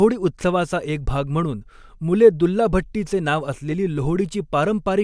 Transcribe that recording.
उत्सवाचा एक भाग म्हणून, मुले 'दुल्ला भट्टी'चे नाव असलेली लोहडीची पारंपारिक